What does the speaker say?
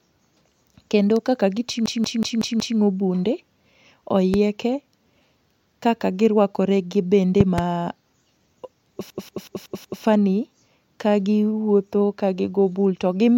Kendo kaka giting'o ga bunde, oyieke. Kaka girwakore gibende ma funny ka gi wuotho ka gi go bul to